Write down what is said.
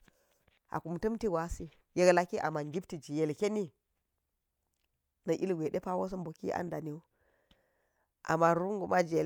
akum tamti gwasi yek laki a ma̱n gipti ga yilkeni, da ilgwai ɗepa sa boki an ɗani wu, aman nugu ma̱tsi